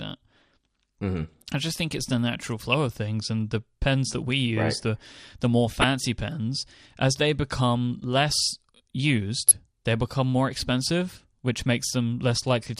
that. Mm-hmm. I just think it's the natural flow of things, and the pens that we use, right. the the more fancy pens, as they become less used, they become more expensive, which makes them less likely to